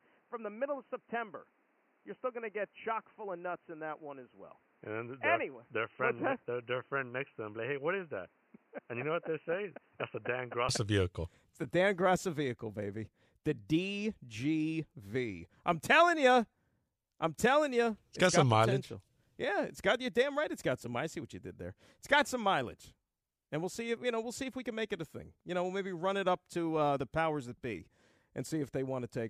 from the middle of September. You're still going to get chock full of nuts in that one as well. And then their, anyway, their friend, their, their friend next to them, like, hey, what is that? And you know what they say? That's a Dan Graca vehicle. It's the Dan Graca vehicle, baby. The DGV. I'm telling you, I'm telling you, it's, it's got, got, some potential. mileage. Yeah, it's got. You're damn right. It's got some. I see what you did there. It's got some mileage, and we'll see if you know. We'll see if we can make it a thing. You know, we'll maybe run it up to uh, the powers that be and see if they want to take